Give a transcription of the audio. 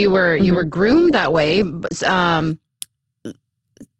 you were mm-hmm. you were groomed that way. Um,